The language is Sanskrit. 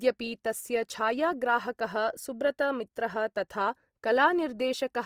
यद्यपि तस्य छायाग्राहकः सुब्रत मित्रः तथा कलानिर्देशकः